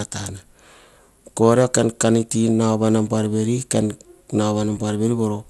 emanatana oria oh kain nauova